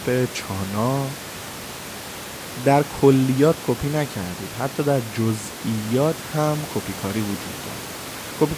چانا در کلیات کپی نکردید حتی در جزئیات هم کپی کاری وجود داره کپی